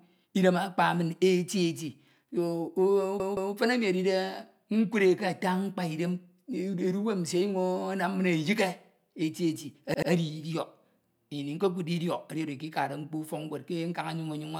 Idem akpa min eti eti so o ufene emi edide nkud e ke ata mkpo Idem, e eduwem nsie ọnyuñ anam min eyikhe eti eti Idiọk, Ini nkokudde Idiọk edi oro Ikikade mkpo ufọk ñwed ke ñkañ enyoñ enyoñ